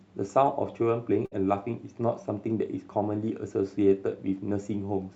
the sound of children playing and laughing is not something that is commonly associated with nursing homes